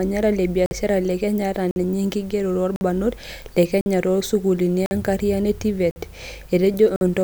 olmanyara le biashara le Kenya ata sininye ekigeroo oorbarnot le Kenya toosukuulini enkariano e TVET," etejo